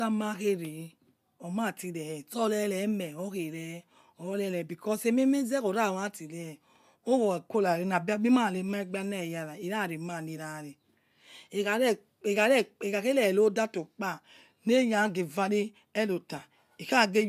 nudamari omatire stor nere me okhare because emezkhora matire owokhakora nabimari remanegina wa ikaremanare ikhare ikhare kharese roi dato kpa neyagevare eroto ekhagewore